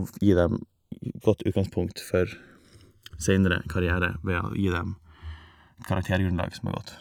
v gi dem godt utgangspunkt for seinere karriere ved å gi dem karaktergrunnlag som er godt.